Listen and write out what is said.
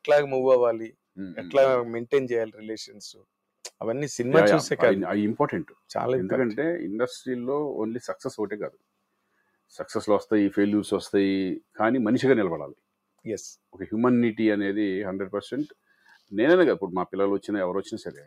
ఎట్లాగ మూవ్ అవ్వాలి ఎట్లా మెయింటైన్ చేయాలి రిలేషన్స్ అవన్నీ సినిమా చూసే ఇంపార్టెంట్ చాలా ఎందుకంటే ఇండస్ట్రీలో ఓన్లీ సక్సెస్ ఒకటే కాదు సక్సెస్లు వస్తాయి ఫెయిల్యూర్స్ వస్తాయి కానీ మనిషిగా నిలబడాలి ఎస్ ఒక హ్యూమనిటీ అనేది హండ్రెడ్ పర్సెంట్ నేనే కదా ఇప్పుడు మా పిల్లలు వచ్చినా ఎవరు వచ్చినా సరే